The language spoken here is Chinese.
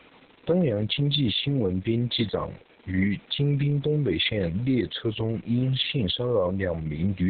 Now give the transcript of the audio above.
东洋经济新闻编辑长于京滨东北线列车中因性骚扰两名女